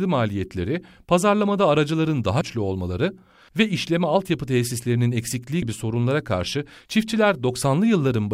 maliyetleri, pazarlamada aracıların daha güçlü olmaları ve işleme altyapı tesislerinin eksikliği gibi sorunlara karşı çiftçiler 90'lı yılların